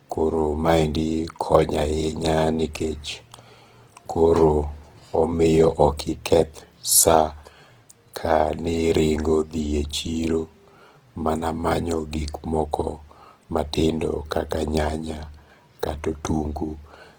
Koro maendi konyo ahinya, nikech koro omiyo ok iketh sa ka ni iringo dhi e chiro mana manyo gik moko matindo kaka nyanya, kata otungu,